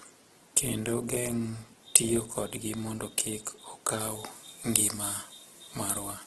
Kendo geng’ tiyo kodgi mondo kik okaw ngima marwa.